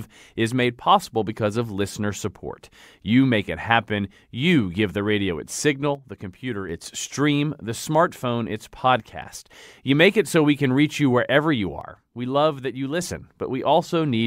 is made possible because of listener support. You make it happen. You give the radio its signal, the computer its stream, the smartphone its podcast. You make it so we can reach you wherever you are. We love that you listen, but we also need